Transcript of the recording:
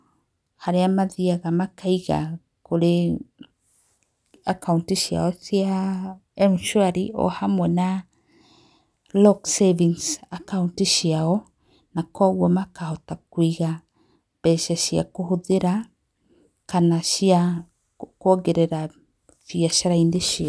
harĩa mathiaga makaiga akaũnti ciao cia Mshwari o hamwe na Lock Savings Account ciao na kwoguo makahota kũiga mbeca cia kũhũthĩra kana cia kwongerera biacara-inĩ